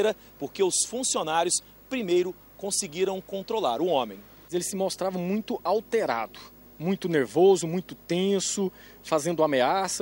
porque os funcionários primeiro conseguiram controlar o homem. Ele se mostrava muito alterado, muito nervoso, muito tenso, fazendo ameaças.